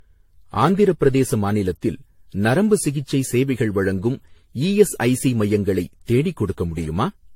ஆந்திரப் பிரதேச மாநிலத்தில் நரம்புச் சிகிச்சை சேவைகள் வழங்கும் இஎஸ்ஐசி மையங்களை தேடிக்கொடுக்க முடியுமா?